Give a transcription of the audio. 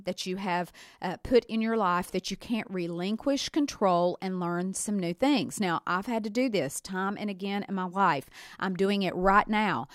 that you have uh, put in your life that you can't relinquish control and learn some new things. Now, I've had to do this time and again in my life. I'm doing it right now.